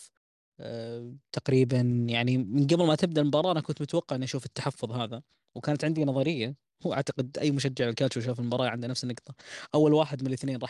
أه تقريبا يعني من قبل ما تبدا المباراه انا كنت متوقع اني اشوف التحفظ هذا وكانت عندي نظريه واعتقد اي مشجع الكاتشو شاف المباراه عنده نفس النقطه اول واحد من الاثنين راح